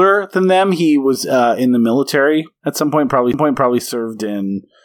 older than them. He was uh, in the military at some point, probably served in